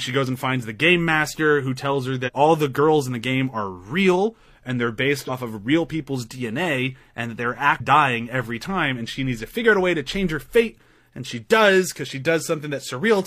she goes and finds the game master who tells her that all the girls in the game are real and they're based off of real people's DNA and they're actually dying every time, and she needs to figure out a way to change her fate. And she does because she does something that Surreal